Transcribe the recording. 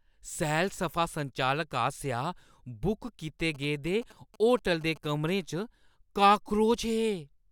सैल-सफा संचालक आसेआ बुक कीते गेदे होटल दे कमरें च काक्रोच हे ।